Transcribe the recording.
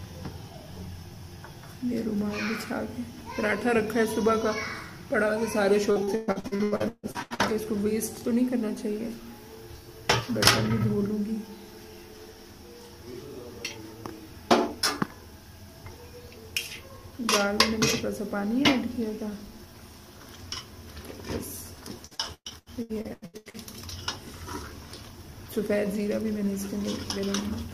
ये रुमाल बिछा के पराठा रखा है सुबह का पड़ा वैसे सारे शौक से खाते हैं दोबारा तो इसको वेस्ट तो नहीं करना चाहिए बर्तन भी धो लूँगी दाल में मैंने थोड़ा सा पानी ऐड किया था बस तो ये ऐड हो गया सफ़ेद ज़ीरा भी मैंने इसके अंदर